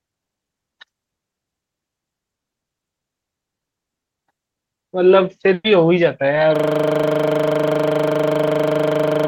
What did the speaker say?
मतलब फिर भी हो ही जाता है यार